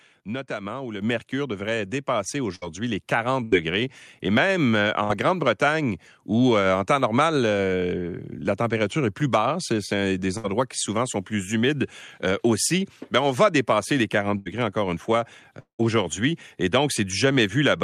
notamment, où le mercure devrait dépasser aujourd'hui les 40 degrés. Et même en Grande-Bretagne, où en temps normal, la température est plus basse, c'est des endroits qui souvent sont plus humides aussi, ben on va dépasser les 40 degrés, encore une fois, aujourd'hui. Et donc c'est du jamais vu là-bas.